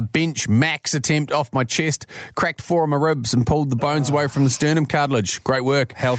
bench max attempt off my chest, cracked four of my ribs, and pulled the bones away from the sternum cartilage. Great work. Healthy